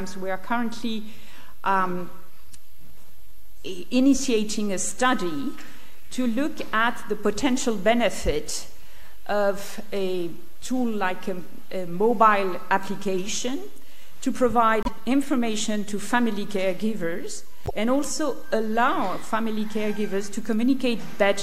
we are currently um, initiating a study to look at the potential benefit of a tool like a, a mobile application to provide information to family caregivers and also allow family caregivers to communicate better